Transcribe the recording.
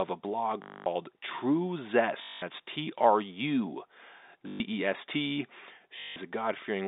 a blog called True Zest, that's T R U Z E S T. is a God fearing